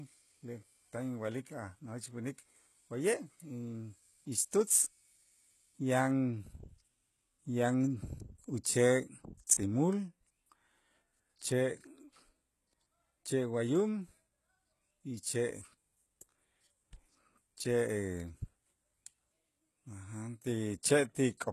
tan inwa'lik a' nojoch winik wa'ye' in ix tutz yan yan uche' tz'imul, che' wayum y che' che' ti che' ti